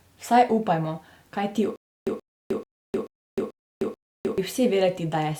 Vsaj upajmo, kajti v vsi vedeti, da je